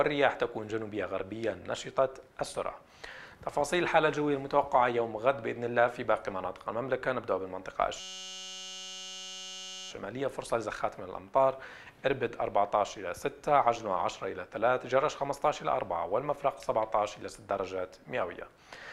والرياح تكون جنوبية غربية نشطة السرعة تفاصيل الحالة الجوية المتوقعة يوم غد بإذن الله في باقي مناطق المملكة نبدأ بالمنطقة الشمالية فرصة لزخات من الأمطار إربد 14 إلى 6 عجنوة 10 إلى 3 جرش 15 إلى 4 والمفرق 17 إلى 6 درجات مئوية